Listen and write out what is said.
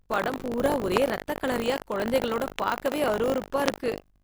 படம் பூரா ஒரே இரத்தக்களரியா குழந்தைகளுடன் பார்க்கவே அருவருப்பாக இருக்கு